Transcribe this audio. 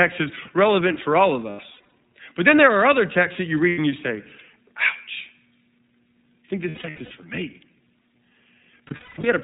text is relevant for all of us. But then there are other texts that you read and you say, ouch, I think this text is for me. Because we had a